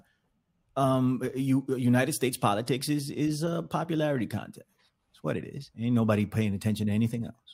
um, you United States politics is is a uh, popularity contest. It's what it is. Ain't nobody paying attention to anything else.